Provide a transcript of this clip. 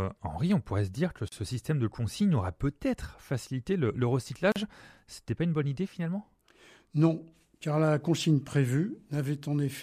euh, Henri, on pourrait se dire que ce système de consigne aura peut-être facilité le, le recyclage. C'était pas une bonne idée finalement Non, car la consigne prévue n'avait en effet